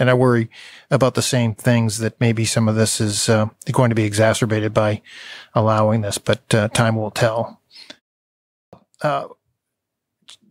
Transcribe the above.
and I worry about the same things that maybe some of this is uh, going to be exacerbated by allowing this, but uh, time will tell. Well. Uh,